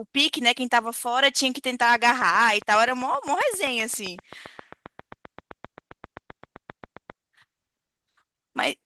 pique, né, quem tava fora, tinha que tentar agarrar e tal. Era mó, mó resenha, assim. Mas,